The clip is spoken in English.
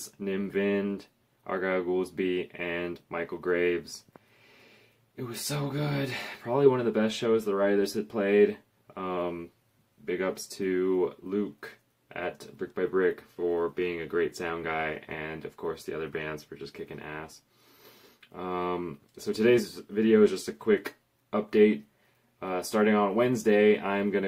Nim Vind, Argyle Goolsby, and Michale Graves. It was so good. Probably one of the best shows the Riders had played. Um, big ups to Luke at Brick by Brick for being a great sound guy, and of course the other bands for just kicking ass. Um, so today's video is just a quick update. Uh, starting on Wednesday, I'm going to